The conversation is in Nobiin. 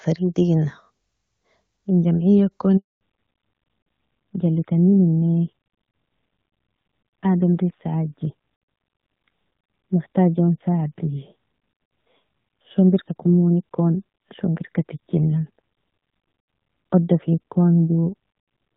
الفريد igena, in jameiakoni jellitani meni? Adamri sadje, mohtajon saadji shongerka komonikon shongerka tichinan, odafikon jo